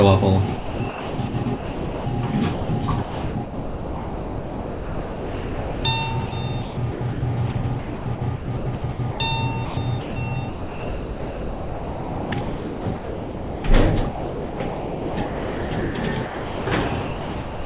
level.